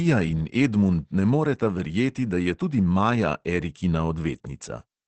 in edmund ne moreta verjeti, da je tudi maja erikina odvetnica.